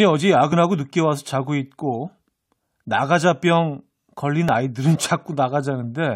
어제 야근하고 늦게 와서 자고 있고 나가자병 걸린 아이들은 자꾸 나가자는데